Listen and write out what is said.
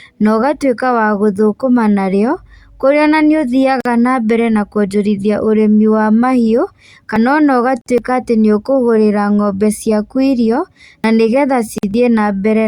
no ũgatuĩka wa gũthũkũma na rĩo, kũrĩa na nĩũthĩaga na mbere na kũonjorithia ũrĩmi wa mahiũ, kana ona ũgatuĩka atĩ nĩũkũgũrĩra ng'ombe ciaku irio, na nĩgetha cithiĩ na mbere